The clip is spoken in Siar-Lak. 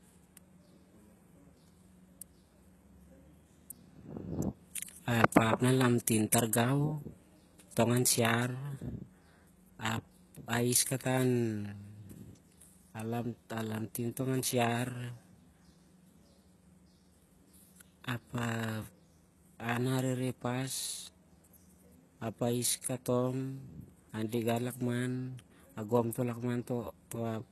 Ep fap naha lamtin targau tong an siar, apa lamting tong gau apa inan a arehreh pas apa is kating an lakman ah gam tong lakman ap